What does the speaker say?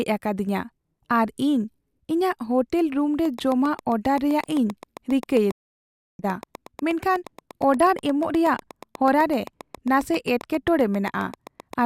ᱟᱠᱟᱫᱤᱧᱟᱹ, ᱟᱨ ᱤᱧ ᱤᱧᱟᱹᱜ ᱦᱳᱴᱮᱞ ᱨᱩᱢᱨᱮ ᱡᱚᱢᱟᱜ ᱚᱰᱟᱨ ᱨᱮᱭᱟᱜ ᱤᱧ ᱨᱤᱠᱟᱹᱭᱮᱫᱟ, ᱢᱮᱱᱠᱷᱟᱱ ᱚᱰᱟᱨ ᱮᱢᱚᱜ ᱨᱮᱭᱟᱜ ᱦᱚᱨᱟᱨᱮ ᱱᱟᱥᱮ ᱮᱴᱠᱮ ᱴᱚᱲᱮ ᱢᱮᱱᱟᱜᱼᱟ, ᱟᱨ ᱱᱚᱶᱟᱛᱮ